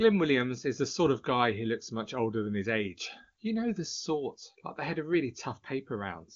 Glynn Williams is the sort of guy who looks much older than his age. You know the sort, like they had a really tough paper round.